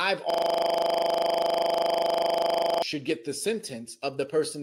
I've should get the sentence of the person